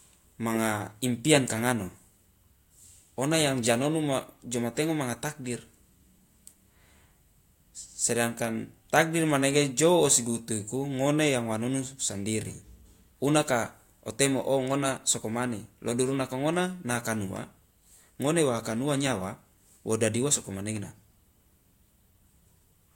Manga impian kangano ona yang janonu joma tengo manga takdir sedangkan takdir manege jou osgutiuku ngone yang wa nonu sandiri una ka otemo ngona sokomane lo duru nako ngona naakanuwa ngone waakanuwa nyawa wo dadi uwa sokomanena